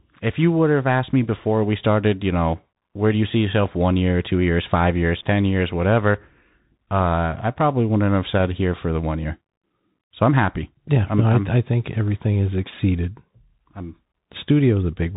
If you would have asked me before we started, you know, where do you see yourself one year, two years, five years, ten years, whatever, uh, I probably wouldn't have said here for the one year. So I'm happy. Yeah, I'm, no, I'm, I think everything is exceeded. I'm Studio's a big